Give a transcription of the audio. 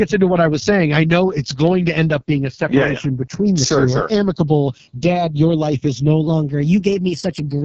gets into what I was saying. I know it's going to end up being a separation yeah, yeah. between the sure, two. Sure. An amicable, dad, your life is no longer. You gave me such a great